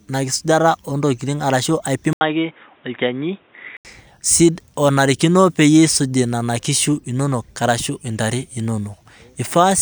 inakisujata oontokiting orashu aipimaki ntokiting onarikino peyie eisuji nena kishu inonok orashu intare inonok. eifaa